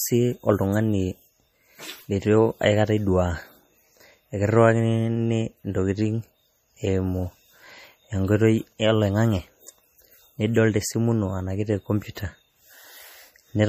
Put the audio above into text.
oltung`ani leitu aikata idua ekirriwakini ntokitin eimu enkoitoi oloing`ang`e[ nidol tesimu ino enake te kompyuta